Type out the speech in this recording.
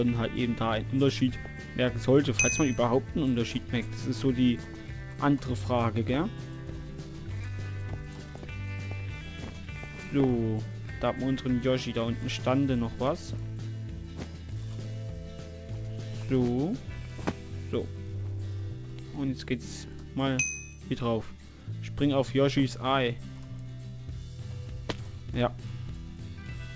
man halt eben da einen Unterschied merken sollte, falls man überhaupt einen Unterschied merkt. Das ist so die andere Frage, gell? So, da haben wir unseren Yoshi. Da unten stande noch was. So. So. Und jetzt geht's mal hier drauf. Spring auf Yoshis Ei. Ja.